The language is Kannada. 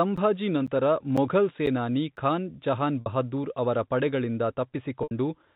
ಸಂಭಾಜಿ ನಂತರ ಮೊಘಲ್ ಸೇನಾನಿ ಖಾನ್ ಜಹಾನ್ ಬಹದ್ದೂರ್ ಅವರ ಪಡೆಗಳಿಂದ ತಪ್ಪಿಸಿಕೊಂಡು